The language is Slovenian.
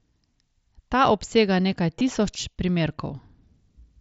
Ta obsega nekaj tisoč primerkov.